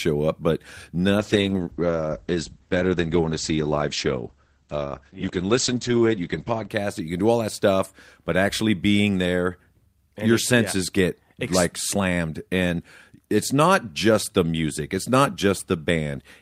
show up, but nothing uh, is better than going to see a live show. Uh, yep. You can listen to it, you can podcast it, you can do all that stuff, but actually being there, and your senses yeah. get Ex- like slammed. And it's not just the music, it's not just the band,